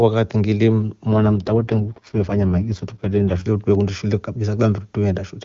Wakati ngili mwana mta kutre tuve fanya maigiso tu kalyaa iinda shule tuve kundi shule kila mfiri tuleenda shule.